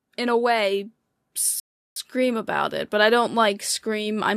in a way, scream about it, but I don't like scream. I